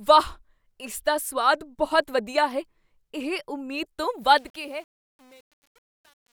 ਵਾਹ! ਇਸਦਾ ਸੁਆਦ ਬਹੁਤ ਵਧੀਆ ਹੈ, ਇਹ ਉਮੀਦ ਤੋਂ ਵਧ ਕੇ ਹੈ। ਮੈਨੂੰ ਇਹ ਪਸੰਦ